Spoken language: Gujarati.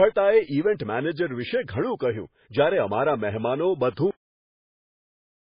સફળતાએ ઇવેન્ટ મેનેજર વિશે ઘણું કહ્યું જ્યારે અમારા મહેમાનો બધું